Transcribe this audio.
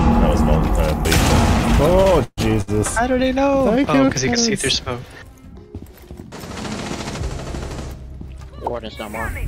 That was not uh, beacon. Oh, Jesus. How do they know? Thank oh, because he can see through smoke. Warden's no more.